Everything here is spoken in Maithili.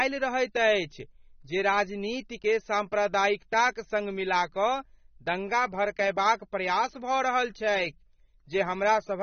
रहैत अछि जे राजनीतिकेँ साम्प्रदायिकताक सङ्ग मिला कऽ दङ्गा भड़कयबाक प्रयास भऽ रहल छैक जे हमरा